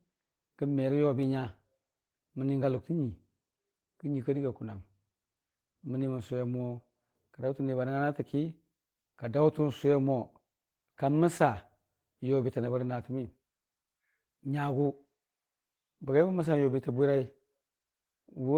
gə merə yobi nya mənii galʊktə nyuii kə nyuii ka dɨga kʊnong mənii mən sʊwemo kə daʊtən ni ba nəngnga naatəkika daʊtən sʊwe mo ka məsa yobita nəbbə rə naatəmi nyagʊ, bəgai bə məsan yobitə bwirai goiwʊ